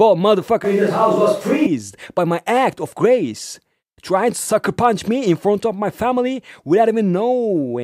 motherfucker in that house was freezed by my act of grace. Trying to sucker punch me in front of my family without even knowing